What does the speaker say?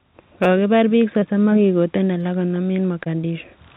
kokibar biik 30 ak kegoten alak 50 eng Mogadishu.